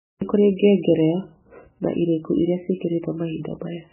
nĩ kũrĩ ngengereo na ĩrĩkũ iria ciĩkĩrĩtwo mahinda maya